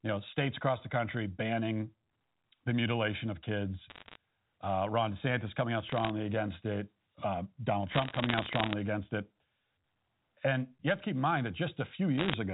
You know, states across the country banning the mutilation of kids. Uh, Ron DeSantis coming out strongly against it. Uh, Donald Trump coming out strongly against it. And you have to keep in mind that just a few years